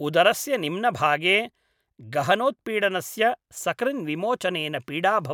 उदरस्य निम्नभागे गहनोत्पीडनस्य सकृन्विमोचनेन पीडा